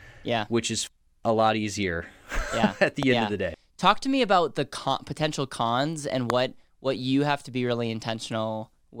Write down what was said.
Yeah, which is a lot easier. Yeah, at the end yeah. of the day. Talk to me about the con- potential cons and what what you have to be really intentional